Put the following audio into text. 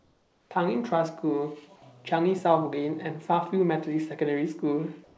Tanglin Trust School Changi South Lane and Fairfield Methodist Secondary School